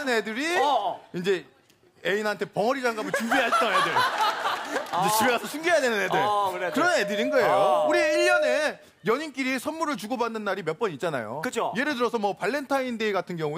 애들이 어. 이제 애인한테 벙어리 장갑을 준비했던 애들. 이 아. 집에 가서 숨겨야 되는 애들. 어, 아, 그래, 그런 애들인 거예요. 아. 우리 1년에 연인끼리 선물을 주고받는 날이 몇 번 있잖아요. 그죠. 예를 들어서 뭐 발렌타인데이 같은 경우는